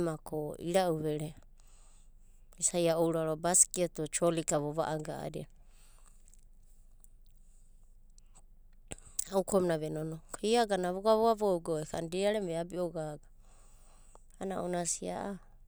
ko, irau vere isai a ouraro basketi o trolli naka va aga'a adi, ukom na ve nonoa. Ko iagana vo gana vo agouga diarena ve abio gaga. Ana ounana a sia